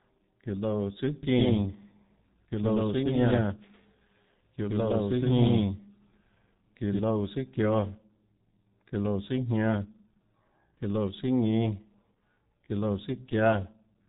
iã loúã tsùà nenå, iã loúã tsùàçínã, iã loúã tsùà ñánã. iã loúã tsùà jñínã, iã loúã tsùà çióâ. iã loúã tsùà jñánâ, iã loúã tsùàñínâ, iã loúã tsùàçiáâ.